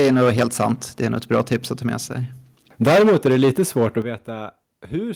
är nog helt sant. Det är nog ett bra tips att ta med sig. Däremot är det lite svårt att veta hur